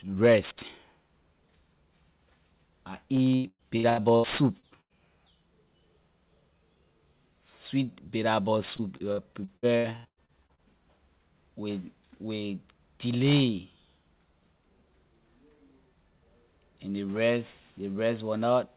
rice I eat butterball soup sweet bitterball soup it was prepare with with delay and ley rice ley rice was not